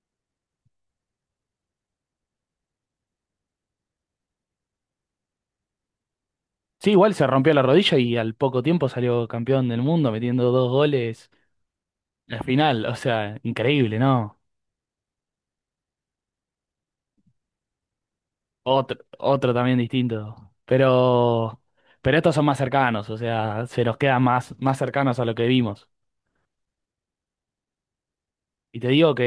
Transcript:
Sí, igual se rompió la rodilla y al poco tiempo salió campeón del mundo metiendo dos goles. La final, o sea, increíble, ¿no? Otro, otro también distinto. Pero, pero estos son más cercanos, o sea, se nos quedan más, más cercanos a lo que vimos. Y te digo